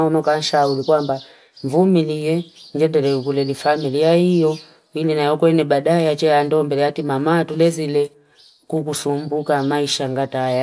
unkaushauli kwamba vumilie ngendele kulele familia iyoo ilinakoene bdaee achaya ndo mbele ati mama atumbese atulezile kukusumbuka maisha